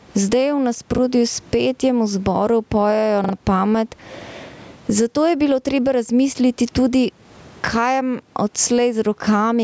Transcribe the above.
Zdaj v nasprotju s petjem v zboru pojejo na pamet, zato je bilo treba razmisliti tudi, kam odslej z rokami,